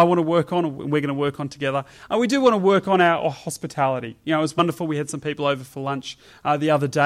want to work on, and we're going to work on together. Uh, we do want to work on our, our, hospitality. You know, it was wonderful. We had some people over for lunch uh, the other day,